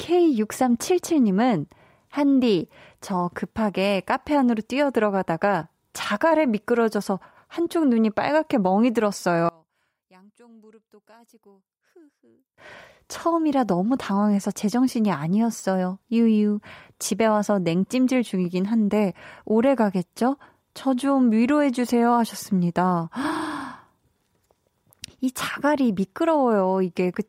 K6377님은 한디, 저 급하게 카페 안으로 뛰어 들어가다가 자갈에 미끄러져서 한쪽 눈이 빨갛게 멍이 들었어요. 양쪽 무릎도 까지고, 흐흐. 처음이라 너무 당황해서 제정신이 아니었어요. 유유. 집에 와서 냉찜질 중이긴 한데, 오래 가겠죠? 저 좀 위로해주세요. 하셨습니다. 이 자갈이 미끄러워요. 이게,